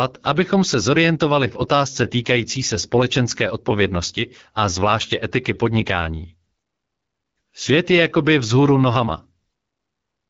abychom se zorientovali v otázce týkající se společenské odpovědnosti a zvláště etiky podnikání. Svět je jakoby vzhůru nohama.